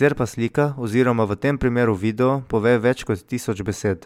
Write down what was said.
pa slika oziroma v tem primeru video pove več kot tisoč besed.